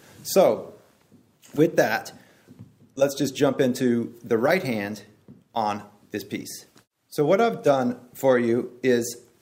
So with that, let's just jump into the right hand on this piece. So what I've done for you is